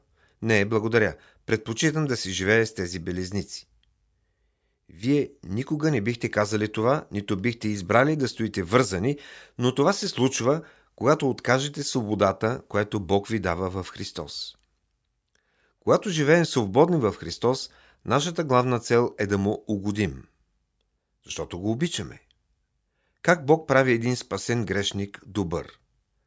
– не, благодаря, предпочитам да си живее с тези белезници. Вие никога не бихте казали това, нито бихте избрали да стоите вързани, но това се случва, когато откажете свободата, която Бог ви дава в Христос. Когато живеем свободни в Христос – Нашата главна цел е да му угодим, защото го обичаме. Как Бог прави един спасен грешник добър?